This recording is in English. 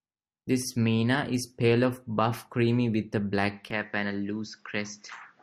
This myna is pale buff creamy with a black cap and a loose crest.